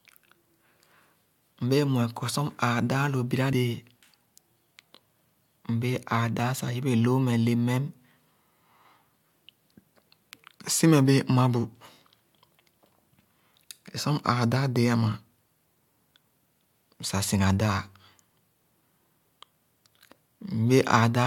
mbẽẽ mue kɔ sor mda ãã dãã loh biradẽẽ, mbẽẽ ãã sa yibẽlõõ mẽ le mém. Si-me bẽẽ mmãbu. Sor m-ãã dãã dẽẽ ãma sa siga-dãã, mbẽẽ ãã dãã,